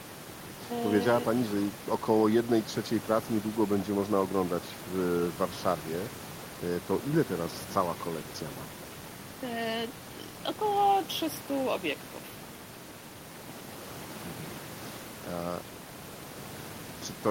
Mhm. E, Powiedziała Pani, że około jednej trzeciej prac niedługo będzie można oglądać w Warszawie. E, to ile teraz cała kolekcja ma? E, około 300 obiektów. Mhm. czy to